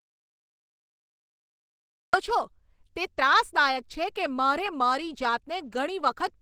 છો? તે ત્રાસદાયક છે કે મારે મારી જાતને ઘણી વખત